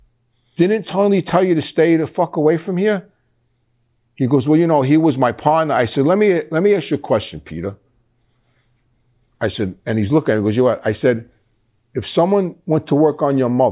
Didn't Tony tell you to stay the fuck away from here? He goes, Well, you know, he was my partner. I said, Let me let me ask you a question, Peter. I said, and he's looking at me, he goes, You what? I said, if someone went to work on your mother,